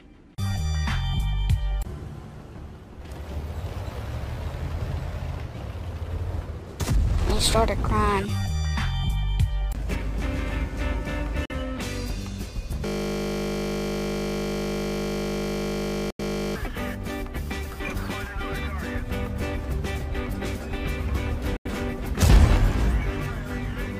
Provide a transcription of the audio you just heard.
I started crying.